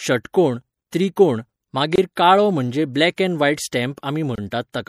शटकोण, त्रिकोण, मागीर काळो म्हणजे ब्लॅक ऍण्ड व्हायट स्टॅम्प आमी म्हणटात ताका